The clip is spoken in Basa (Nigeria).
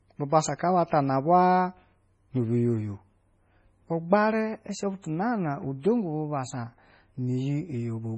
bubassa izaa batana busa no biyoy bu gbane shɛ butre nana udogu bubassa ni iyi bobu